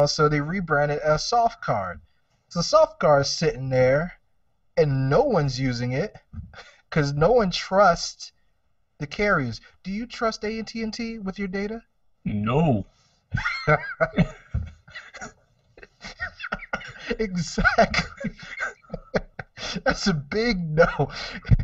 so they rebranded as Softcard. So Soft is sitting there, and no one's using it because no one trusts the carriers. Do you trust AT&T with your data? No. exactly. That's a big no.